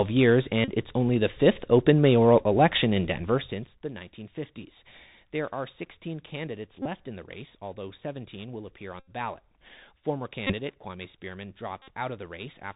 years, and it's only the fifth open mayoral election in Denver since the 1950s. There are 16 candidates left in the race, although 17 will appear on ballot. Former candidate Kwame Spearman dropped out of the race after